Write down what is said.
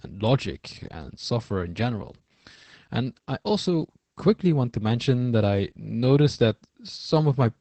and logic and software in general. And I also quickly want to mention that I noticed that some of my